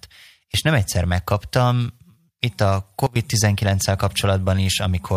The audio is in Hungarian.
És nem egyszer megkaptam, itt a COVID-19-el kapcsolatban is, amikor